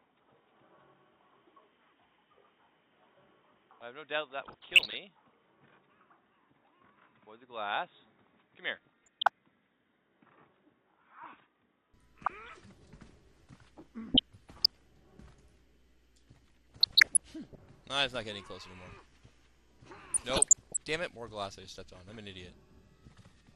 I have no doubt that will kill me for the glass. Come here. Nah, it's not getting close anymore. Nope. Damn it, more glass I stepped on. I'm an idiot.